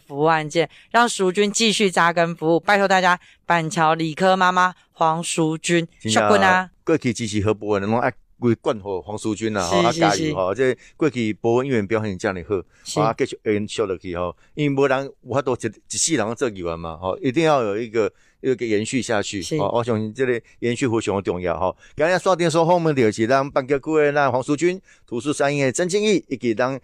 服务案件，让淑君继续扎根服务。拜托大家板桥理科妈妈黄淑君，说滚啊！过去支持何博文的侬爱。为灌好黄淑君啊，吼啊加油吼，即过去保温员表现遮尔好，啊继续延续落去吼，因为无人有法度一一世人做球员嘛，吼一定要有一个一个延续下去，吼，我相信即个延续非常重要吼。今日刷电说后门的是咱半个古人的黄淑君，图书三院的曾庆义，以及咱